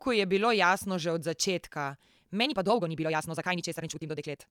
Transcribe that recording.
je bilo jasno že od začetka, meni pa dolgo ni bilo jasno, zakaj ničesar ne čutim do deklet.